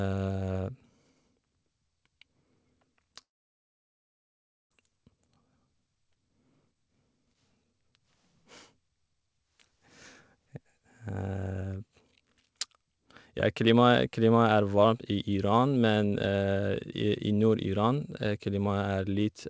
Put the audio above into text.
Ja, klimaet klimaet er varmt i Iran, men i i Nord-Iran, klimaet er litt